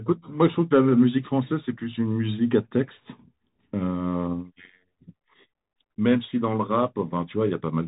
écoute, moi je trouve que la musique française, c'est plus une musique à texte. Euh, même si dans le rap, enfin, tu vois, il y a pas mal